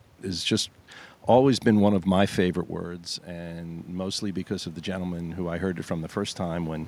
is just always been one of my favorite words, and mostly because of the gentleman who I heard it from the first time when